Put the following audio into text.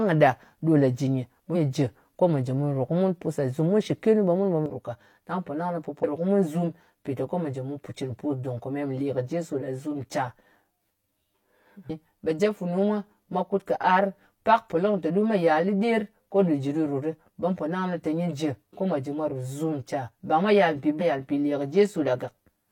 kɨ ɗa ɗo lē jɨ nyɨ. Mu jɨ ko nyɨ jɨ nyɨ ru kɨ mun pus ɗa zum. Mun shɨkenu ɓe mun ɓe mu ru ka. Ɗang mu pò nang kɨnɨ pupò ru kɨ mun zum, ko mù jɨ mu cɨn pusdùng kɨ lè kɨ jesu ɗa zum ncya? Ɓe jep funu mwa mwa kut ka arɨ. Pak pò lɨ kɨnɨ tè ɗu me yal ɗɨɗer ko ɗu jɨ ɗu ru ɗɨ. Ɓe mu pò nang kɨnɨ tè nyɨ jɨ, ko mwa jɨ mwa rù zùm ncya? Mwa yal mpì bɨ yal mpì lè kɨ jesu ɗa gàk.